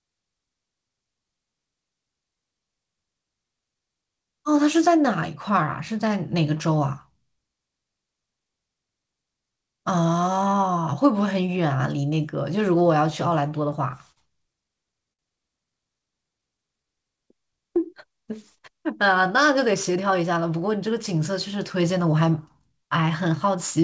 哦，它是在哪一块儿啊？是在哪个州啊？啊，会不会很远啊？离那个，就如果我要去奥兰多的话。啊，那就得协调一下了。不过你这个景色确实推荐的，我还哎很好奇，